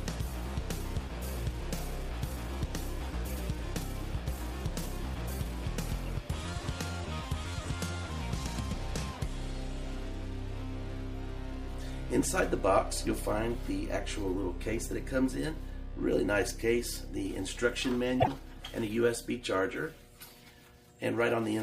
Inside the box, you'll find the actual little case that it comes in. Really nice case, the instruction manual, and a USB charger. And right on the